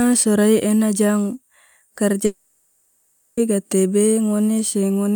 sorai ena jang. karja gate be ngone se ngone